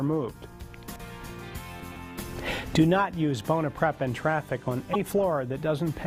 removed. Do not use Bona Prep in traffic on any floor that doesn't